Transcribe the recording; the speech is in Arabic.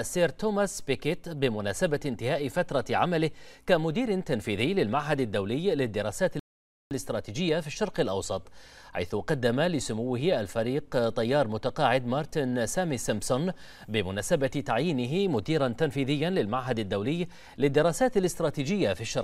السير توماس بيكيت بمناسبة انتهاء فترة عمله كمدير تنفيذي للمعهد الدولي للدراسات الاستراتيجية في الشرق الأوسط حيث قدم لسموه الفريق طيار متقاعد مارتن سامي سيمبسون بمناسبة تعيينه مديرا تنفيذيا للمعهد الدولي للدراسات الدراسات الاستراتيجية في الشرق